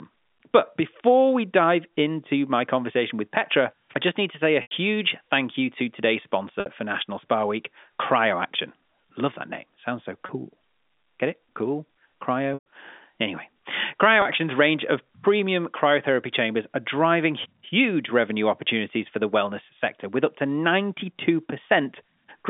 But before we dive into my conversation with Petra, I just need to say a huge thank you to today's sponsor for National Spa Week, CryoAction. Love that name. Sounds so cool. Get it? Cool. Cryo. Anyway, CryoAction's range of premium cryotherapy chambers are driving huge revenue opportunities for the wellness sector with up to 92%